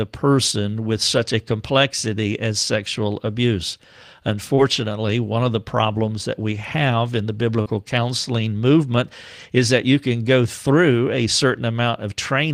a person with such a complexity as sexual abuse. Unfortunately, one of the problems that we have in the biblical counseling movement is that you can go through a certain amount of training